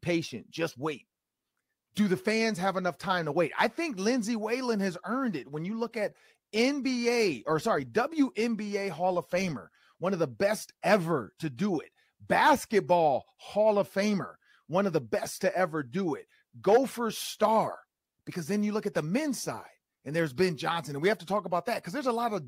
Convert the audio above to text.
patient, just wait. Do the fans have enough time to wait? I think Lindsay Whalen has earned it. When you look at NBA or sorry, WNBA Hall of Famer, one of the best ever to do it, basketball Hall of Famer, one of the best to ever do it, Gophers star. Because then you look at the men's side and there's Ben Johnson. And we have to talk about that because there's a lot of